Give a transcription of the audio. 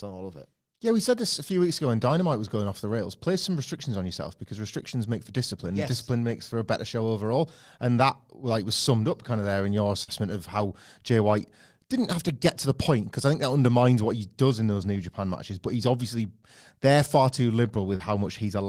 on all of it? Yeah, we said this a few weeks ago when Dynamite was going off the rails. Place some restrictions on yourself because restrictions make for discipline. Yes. Discipline makes for a better show overall. And that like was summed up kind of there in your assessment of how Jay White didn't have to get to the point because I think that undermines what he does in those New Japan matches. But he's obviously they're far too liberal with how much he's